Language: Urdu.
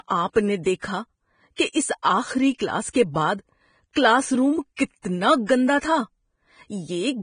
آپ نے دیکھا کہ اس آخری کلاس کے بعد کلاس روم کتنا گندا تھا؟ یہ